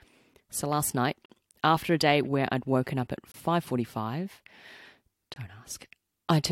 So last night, after a day where I'd woken up at 5:45, don't ask. I turned